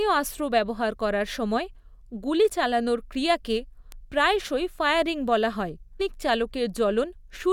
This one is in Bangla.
আগ্নেয়াস্ত্র ব্যবহার করার সময় গুলি চালানোর ক্রিয়াকে প্রায়শই ফায়ারিং বলা হয়, চালকের জ্বলন শুরু